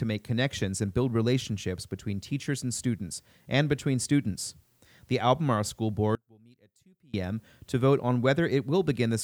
to make connections and build relationships between teachers and students, and between students. The Albemarle School Board will meet at 2 p.m. to vote on whether it will begin the